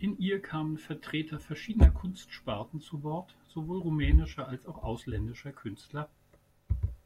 In ihr kamen Vertreter verschiedener Kunst-Sparten zu Wort, sowohl rumänischer, als auch ausländischer Künstler.